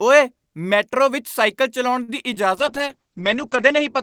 ਓਏ! ਮੈਟਰੋ ਵਿੱਚ ਸਾਈਕਲ ਚਲਾਉਣ ਦੀ ਇਜਾਜ਼ਤ ਹੈ। ਮੈਨੂੰ ਕਦੇ ਨਹੀਂ